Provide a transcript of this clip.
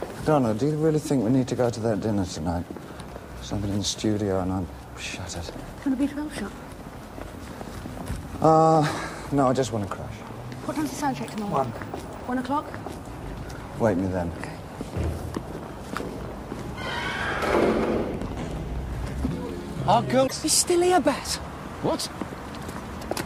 Donna, do you really think we need to go to that dinner tonight? There's in the studio and I'm shattered. gonna be a B12 shot? Uh, no, I just want to crash. What time's the sound check tomorrow? One. One o'clock? Wait me then. Okay. Our girl is still here, Bess. What?